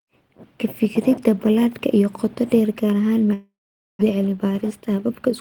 Ka fikirida ballaadhka iyo qoto dheer, gaar ahaan ee cilmi-baarista hababka